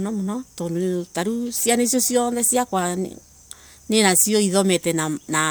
tondo ta riu ciana icio ciakwa ninasio ithomete